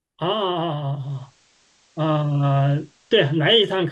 啊啊啊啊啊啊，啊对，来一趟可